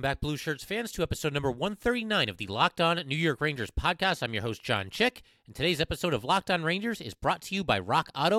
back, Blue Shirts fans, to episode number 139 of the Locked On New York Rangers podcast. I'm your host, John Chick, and today's episode of Locked On Rangers is brought to you by Rock Auto.